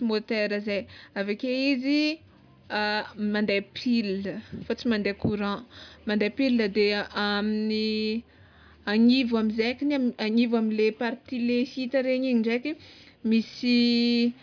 môtera zay aveke izy mande pile fa tsy mande courant, mande pile de amin'ny agnivo amizay kny agnivo amle party hita regny igny ndraiky misy